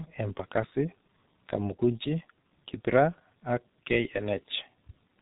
Embakasi , Kamukunji , Kibra ak KNH